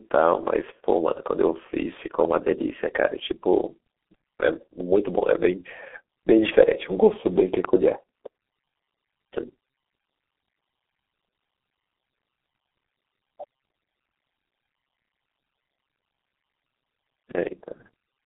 tal, mas pô, mano, quando eu fiz ficou uma delícia, cara. Tipo, é muito bom, é bem, bem diferente, um gosto bem peculiar. É, então.